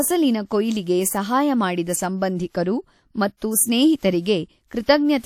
ಫಸಲಿನ ಕೊಯ್ಲಿಗೆ ಸಹಾಯ ಮಾಡಿದ ಸಂಬಂಧಿಕರು ಮತ್ತು ಸ್ನೇಹಿತರಿಗೆ ಕೃತಜ್ಞತೆಗಳನ್ನು